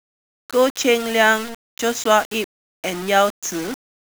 Goh Cheng Liang Joshua Ip and Yao Zi